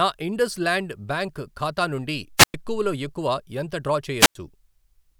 నా IndusInd bank ఖాతా నుండి ఎక్కువలోఎక్కువ ఎంత డ్రా చేయచ్చు